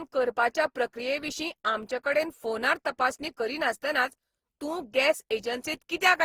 करपाच्या प्रक्रियेविशीं आमचेकडेन फोनार तपासणी करीनासतनाच तूं गॅस एजन्सींत कित्याक